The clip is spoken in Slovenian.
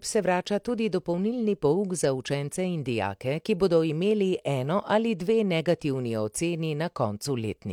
se vrača tudi dopolnili pouk za učence in dijake, ki bodo imeli eno ali dve negativni oceni na koncu